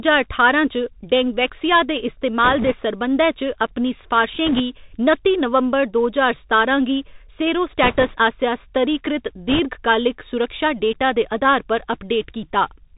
ज्हार ठारां च डेंगवैक्सिया दे इस्तेमाल दे सरबंधै च अपनी सफारशें गी नत्ती नवंबर दो ज्हार सतारां गी सेरोस्टैटस आसेआ स्तरीकृत दीर्घकालिक सुरक्षा डेटा दे अधार पर अपडेट कीता।